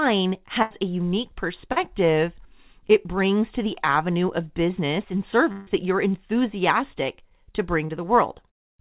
line has a unique perspective it brings to the avenue of business and service that you're enthusiastic to bring to the world.